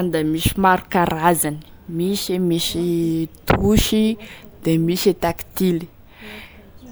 zany misy maro karazany, misy e misy touche da misy e tactile,